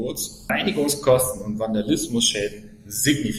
Reinigungskosten und Vandalismusschäden signifikant